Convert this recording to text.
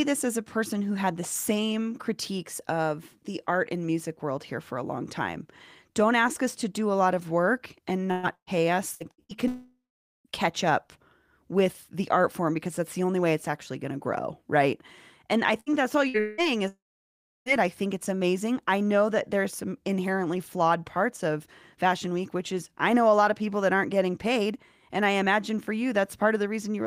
this as a person who had the same critiques of the art and music world here for a long time. Don't ask us to do a lot of work and not pay us. Like the economics catch up with the art form because that's the only way it's actually going to grow, right? And I think that's all you're saying is it. I think it's amazing. I know that there's some inherently flawed parts of Fashion Week, which is I know a lot of people that aren't getting paid. And I imagine for you, that's part of the reason you were